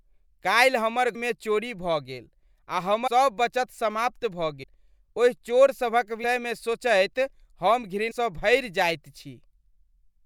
काल्हि हमर घरमे चोरी भऽ गेल आ हमर सभ बचत समाप्त भऽ ओहि चोरसभक विषयमे सोचैत हम घृणासँ भरि जायत छी।